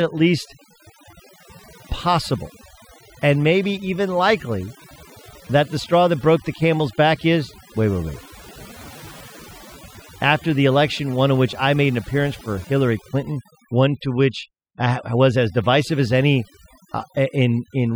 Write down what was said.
at least possible and maybe even likely that the straw that broke the camel's back is wait, wait, wait. After the election, one in which I made an appearance for Hillary Clinton, one to which I was as divisive as any uh, in in